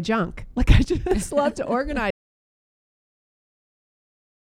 junk. Like I just love to organize